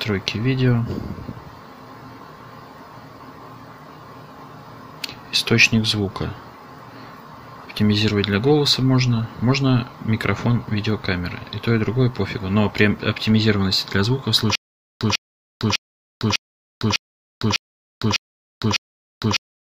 настройки видео. Источник звука. Оптимизировать для голоса можно. Можно микрофон видеокамеры. И то, и другое пофигу. Но при оптимизированности для звука, слышали,